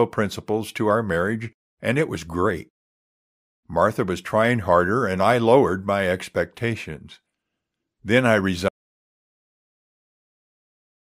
principles to our marriage, and it was great. Martha was trying harder, and I lowered my expectations. Then I resigned